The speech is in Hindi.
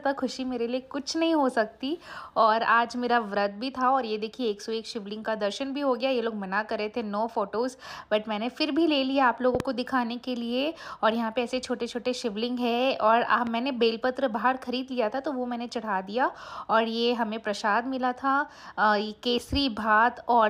ज़्यादा खुशी मेरे लिए कुछ नहीं हो सकती और आज मेरा व्रत भी था और ये देखिए एक सौ एक शिवलिंग का दर्शन भी हो गया ये लोग मना कर रहे थे नो फोटोज़ बट मैंने फिर भी ले लिया आप लोगों को दिखाने के लिए और यहाँ पे ऐसे छोटे छोटे शिवलिंग है और आ, मैंने बेलपत्र बाहर ख़रीद लिया था तो वो मैंने चढ़ा दिया और ये हमें प्रसाद मिला था ये केसरी भात और